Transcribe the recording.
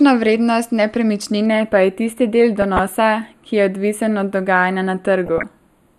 vrednost nepremičnine pa je tisti del donosa, ki je odvisen od dogajanja na trgu.